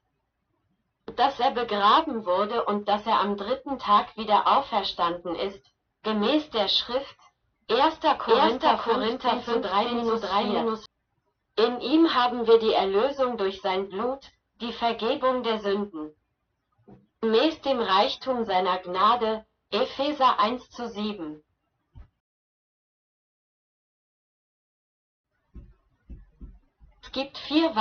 Dass er begraben wurde und dass er am dritten Tag wieder auferstanden ist, gemäß der Schrift, 1. Korinther 15 zu 3-4. In ihm haben wir die Erlösung durch sein Blut, die Vergebung der Sünden gemäß dem Reichtum seiner Gnade, Epheser 1 zu 7. Es gibt vier